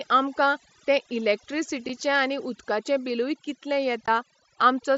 आमकां तें इलेक्ट्रिसिटीचें आनी उदकाचें बिलूय कितलें येता, आमचो